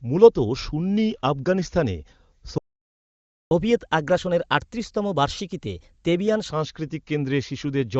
মূলত সুন্নি আফগানিস্তানে, সোভিয়েত আগ্রাসনের আটত্রিশতম বার্ষিকীতে তেবিয়ান সাংস্কৃতিক কেন্দ্রে শিশুদের